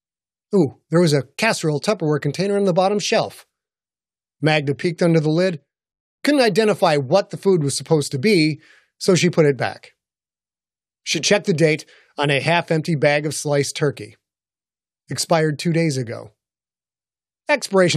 Ooh, there was a casserole Tupperware container on the bottom shelf. Magda peeked under the lid, couldn't identify what the food was supposed to be, so she put it back. She checked the date on a half empty bag of sliced turkey. Expired two days ago. Expiration